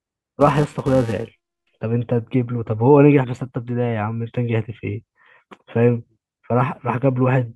راح يا اسطى اخويا زعل طب انت تجيب له طب هو نجح في سته ابتدائي يا عم انت نجحت في ايه فاهم فراح راح جاب له واحد